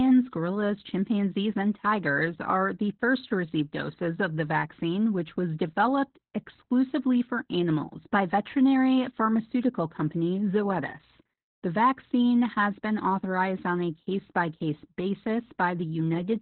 Lions, gorillas, chimpanzees, and tigers are the first to receive doses of the vaccine, which was developed exclusively for animals by veterinary pharmaceutical company Zoetis. The vaccine has been authorized on a case by case basis by the United